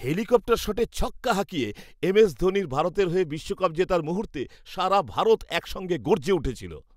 Helicopter শটে ছক্কা হাঁকিয়ে এম এস ধোনির ভারতের হয়ে বিশ্বকাপ জেতার মুহূর্তে সারা ভারত একসঙ্গে গর্জে উঠেছিল।